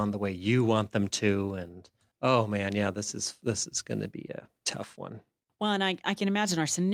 the way you want them to and oh man yeah this is this is going to be a tough one well and I, I can imagine our